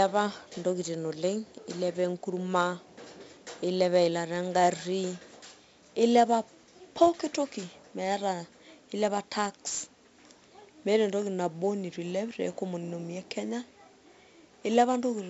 Ilepa ntokitin oleng, ilepa enkurma , ilepa eilata engari, ilepa pooki toki meeta ilepa tax meeta entoki nabo nitu ilep te economy ekenya, ilepa ntokitin